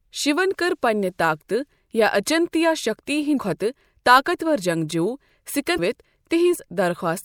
shaven کٔر پننہِ طاقتہٕ یا اچنتیا شکتی ہنٛدۍ کھوتہٕ طاقتور جنگجو، سکندا بنٲوِتھ تہنٛز درخواست